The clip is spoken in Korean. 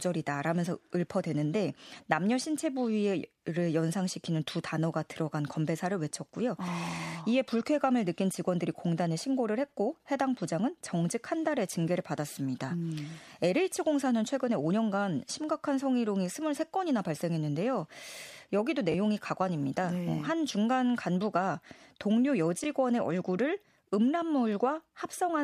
구절이다 라면서 읊어대는데 남녀 신체 부위를 연상시키는 두 단어가 들어간 건배사를 외쳤고요. 아... 이에 불쾌감을 느낀 직원들이 공단에 신고를 했고 해당 부장은 정직 한 달의 징계를 받았습니다. 음. LH공사는 최근에 5년간 심각한 성희롱이 23건이나 발생했는데요. 여기도 내용이 가관입니다. 네. 어, 한 중간 간부가 동료 여직원의 얼굴을 음란물과 합성한